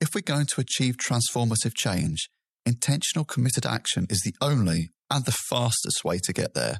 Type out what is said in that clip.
If we're going to achieve transformative change, intentional committed action is the only and the fastest way to get there.